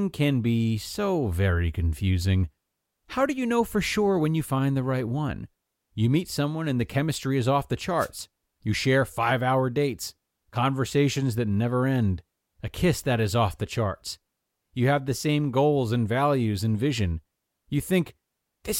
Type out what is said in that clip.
can be so very confusing. How do you know for sure when you find the right one? You meet someone and the chemistry is off the charts. You share five hour dates, conversations that never end, a kiss that is off the charts. You have the same goals and values and vision. You think, this